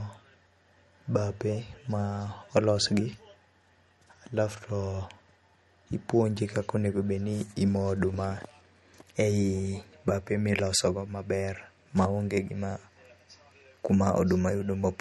bape ma olos gi ,alaf to ipuonje kaka onego obedni imo oduma ei bape miloso go maber maonge gima, kuma oduma yudo